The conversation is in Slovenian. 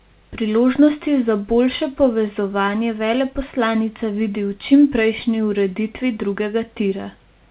Priložnosti za boljše povezovanje veleposlanica vidi v čim prejšnji ureditvi drugega tira.